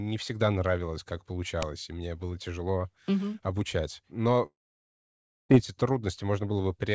всегда нравилось, как получалось, и мне было тяжело mm-hmm. обучать. Но все эти трудности можно было бы